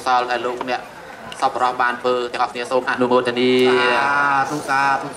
សលដែលលោកអ្នកសពរស់បានធ្វើទាំងអស់គ្នាសូមអនុមោទនាសាធុសាធុស